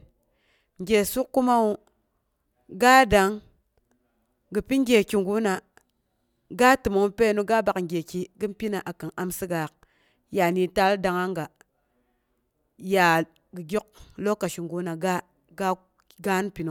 Gye suk kumawu, ga dangng gi pi gye kiguna, ga təmong painu ga bak gyeki gin pina akin amsigaak. Ya də taal dangnga ga, ya gi gyok lokaci guna ga, ga kuk gaan